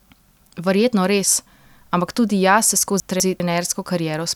Verjetno res, ampak tudi jaz se skozi trenersko kariero